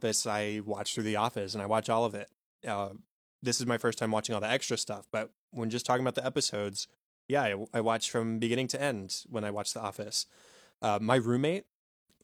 Office, I watch through The Office and I watch all of it. Uh, this is my first time watching all the extra stuff, but when just talking about the episodes, yeah, I, I watched from beginning to end when I watched The Office. Uh, my roommate,